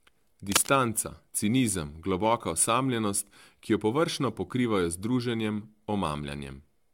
Distanca, cinizem, globoka osamljenost, ki jo površno pokrivajo z druženjem, omamljanjem.